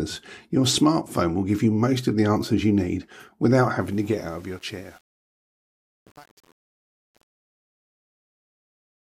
Your smartphone will give you most of the answers you need without having to get out of your chair. The fact is, as a species, we just can't control